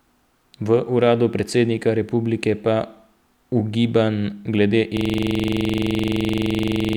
V uradu predsednika republike pa ugibanj glede